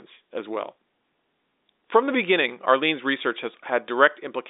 events as well. From the beginning, Arlene's research has had direct implications